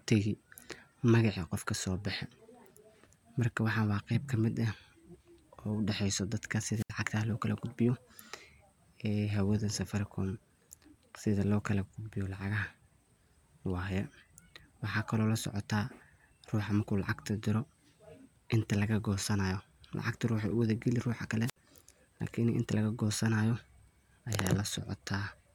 tagi magaca qofka soo baxe. Marka waxan waa qeeb kamid eeh oo udaxeyso dadka sidha lacagta u kala gudbiyo ee hawadha safaricom sidhan loo kalagudbiyo lacagaha waye. Waxa kala losoctaa ruxan marka lacagta diiro inta lagagosanayo lacgtan waxay uwadha gali ruxan kale lakiini inta lagagosanyo aya lasocotaa.